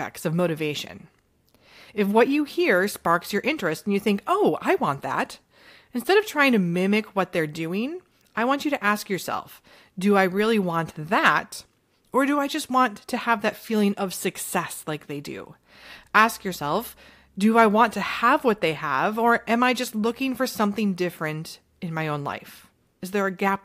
of motivation. If what you hear sparks your interest and you think, oh, I want that, instead of trying to mimic what they're doing, I want you to ask yourself do I really want that? Or do I just want to have that feeling of success like they do? Ask yourself do I want to have what they have, or am I just looking for something different in my own life? Is there a gap